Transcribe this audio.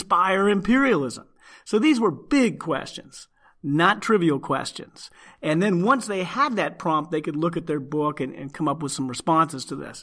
inspire imperialism? So these were big questions, not trivial questions. And then once they had that prompt, they could look at their book and, and come up with some responses to this.